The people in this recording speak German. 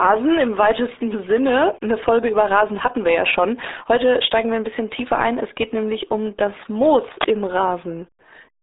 Rasen im weitesten Sinne. Eine Folge über Rasen hatten wir ja schon. Heute steigen wir ein bisschen tiefer ein. Es geht nämlich um das Moos im Rasen.